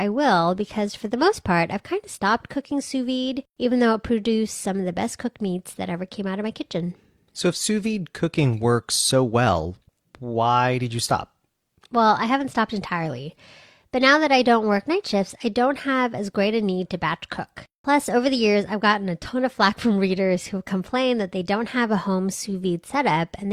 will because for the most part, I've kind of stopped cooking sous vide, even though it produced some of the best cooked meats that ever came out of my kitchen. So, if sous vide cooking works so well, why did you stop? Well, I haven't stopped entirely. But now that I don't work night shifts, I don't have as great a need to batch cook. Plus, over the years, I've gotten a ton of flack from readers who complain that they don't have a home sous vide setup and